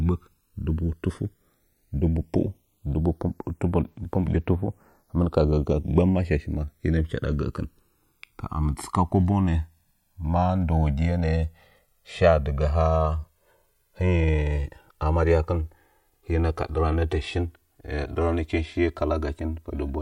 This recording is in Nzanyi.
gbək dubu tuf dubu pu dubu pumbidi tuf hinka gə gbamashi hinəm chaɗa gə'əkɨn mɨ tsɨka kobo nə'ə ma ndəwəgiye nə'ə sha dɨgaa hɨnggi amarya kɨn hinə ka dɨranətə shin diranəkin shiye nə'ə kalagakin fədə bəyen